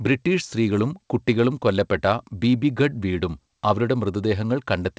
British സ്ത്രീകളും കുട്ടികളും കൊല്ലപ്പെട്ട ബീബീഗഢ് വീടും അവരുടെ മൃതദേഹങ്ങൾ കണ്ടെത്തിയ